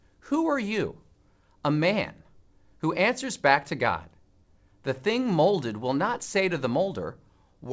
who are you, a man, who answers back to God? The thing molded will not say to the molder,